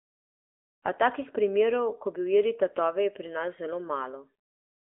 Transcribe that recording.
A takih primerov, ko bi ujeli tatove, je pri nas zelo malo.